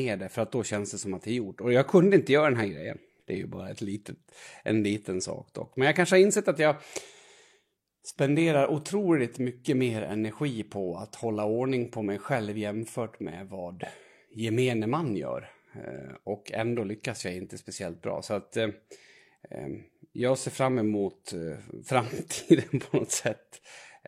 ner det, för att då känns det som att det är gjort. Och jag kunde inte göra den här grejen. Det är ju bara ett litet, en liten sak dock. Men jag kanske har insett att jag spenderar otroligt mycket mer energi på att hålla ordning på mig själv jämfört med vad gemene man gör. Eh, och ändå lyckas jag inte speciellt bra. Så att eh, eh jag ser fram emot eh, framtiden på något sätt